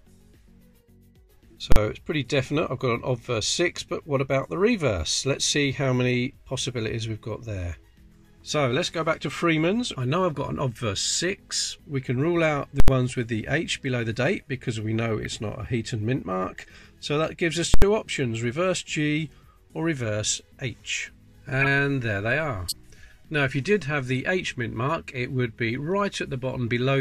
So it's pretty definite. I've got an obverse 6, but what about the reverse? Let's see how many possibilities we've got there. So let's go back to Freeman's. I know I've got an obverse 6. We can rule out the ones with the H below the date because we know it's not a Heaton mint mark. So that gives us two options, reverse G or reverse H. And there they are. Now, if you did have the H mint mark, it would be right at the bottom below